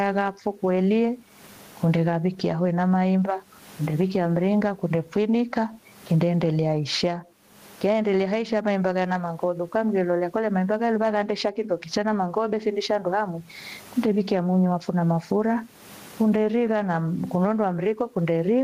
gayagathu kweli undeghafikia hoi na maemba urewikia mringa kunde funika kundeendelea isha. kyaendelea isha mahemba ghana na mangobe ukwamlolea kole maemba ukalugandisha kindo kichaa na mangombe kindushandu hamu, indowekea munyu afu na mafura kunderigha na- mh kundeondoa mriko kunderigha